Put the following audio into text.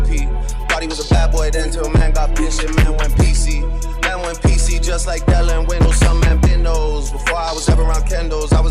wait until man got and man went PC. Man went PC just like Dell and Windows, some man Windows. Before I was ever around Kendall's, I was